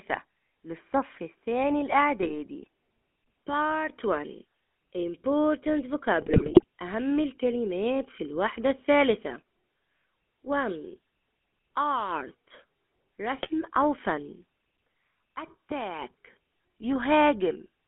للصف الثاني الإعدادي Part 1 Important vocabulary أهم الكلمات في الوحدة الثالثة one Art رسم أو فن Attack يهاجم